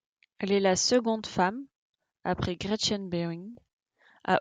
Elle est la seconde femme, après Gretchen Brewin, à